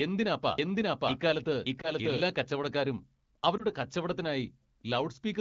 എന്തിനാപ്പാ ഇക്കാലത്ത് എല്ലാ കച്ചവടക്കാരും അവരുടെ കച്ചവടത്തിനായി ലൗഡ് സ്പീക്കർ